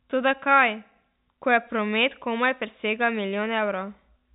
Toda kaj, ko je promet komaj presegel milijon evrov!